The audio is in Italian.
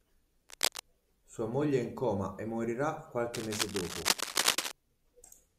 Sua moglie è in coma e morirà qualche mese dopo.